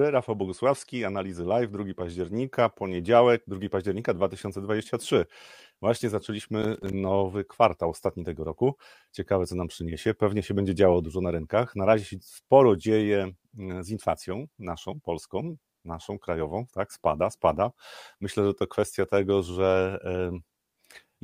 Rafał Bogusławski, analizy live 2 października, poniedziałek 2 października 2023. Właśnie zaczęliśmy nowy kwartał, ostatni tego roku. Ciekawe, co nam przyniesie. Pewnie się będzie działo dużo na rynkach. Na razie się sporo dzieje e, z inflacją naszą, polską, naszą krajową, tak? Spada, spada. Myślę, że to kwestia tego, że e,